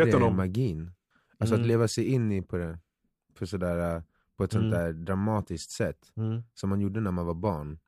det är om... magin. Alltså mm. att leva sig in i på det på, sådär, eh, på ett sånt mm. där dramatiskt sätt, mm. som man gjorde när man var barn.